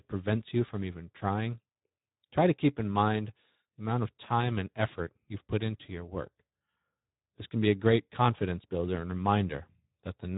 prevents you from even trying, try to keep in mind the amount of time and effort you've put into your work. This can be a great confidence builder and reminder that the